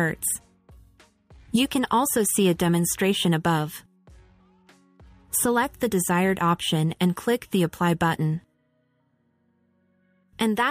Hz. You can also see a demonstration above. Select the desired option and click the Apply button. And